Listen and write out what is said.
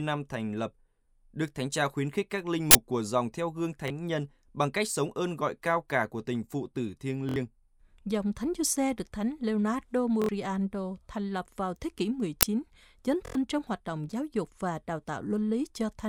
năm thành lập. Đức Thánh Cha khuyến khích các linh mục của dòng theo gương thánh nhân bằng cách sống ơn gọi cao cả của tình phụ tử thiêng liêng. Dòng Thánh Giuse được Thánh Leonardo Muriando thành lập vào thế kỷ 19, dấn thân trong hoạt động giáo dục và đào tạo luân lý cho thanh